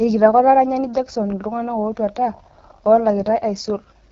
Erikito ake olaranyani Jakison iltung'anak otuata olakitae aisul